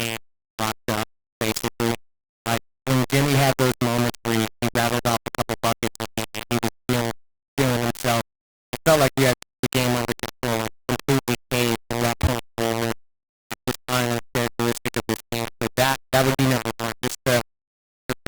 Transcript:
game locked up, basically. Like when Jimmy had those moments where he, he rattled off a couple buckets and he and he was feeling feeling himself you felt like you had the, game under control and to completely cave from that point forward is just uncharacteristic of this team. So that that would be number one. Just the the